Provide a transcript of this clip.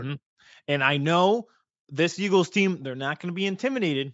Mm-hmm. And I know this Eagles team, they're not going to be intimidated.